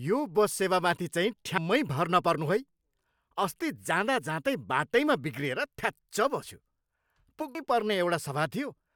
यो बस सेवामाथि चाहिँ ठ्याम्मै भर नपर्नू है। अस्ति जाँदाजाँदै बाटैमा बिग्रिएर थ्याच्च बस्यो। पुग्नैपर्ने एउटा सभा थियो,